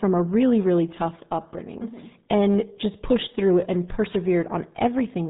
from a really really tough upbringing mm-hmm. and just pushed through and persevered on everything